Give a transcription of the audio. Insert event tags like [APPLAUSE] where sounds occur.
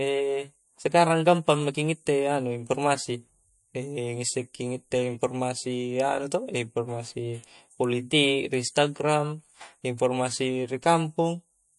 [HESITATION] sekarang gampang maki ngitte anu [HESITATION] informasi [HESITATION] ngisseki ngitte informasi anu to [HESITATION] informasi politik ri instagram informasi ri kampong